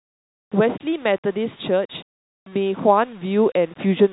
Wesley Methodist Church Mei Hwan View and